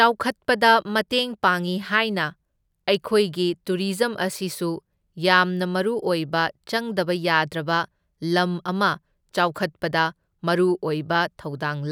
ꯆꯥꯎꯈꯠꯄꯗ ꯃꯇꯦꯡ ꯄꯥꯡꯢ ꯍꯥꯏꯅ ꯑꯩꯈꯣꯏꯒꯤ ꯇꯨꯔꯤꯖꯝ ꯑꯁꯤꯁꯨ ꯌꯥꯝꯅ ꯃꯔꯨ ꯑꯣꯏꯕ ꯆꯪꯗꯕ ꯌꯥꯗ꯭ꯔꯕ ꯂꯝ ꯑꯃ ꯆꯥꯎꯈꯠꯄꯗ ꯃꯔꯨ ꯑꯣꯏꯕ ꯊꯧꯗꯥꯡ